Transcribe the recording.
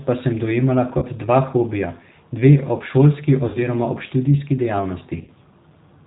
pa sem dojemala kot dva hobija, dve obšolski oziroma obštudijski dejavnosti.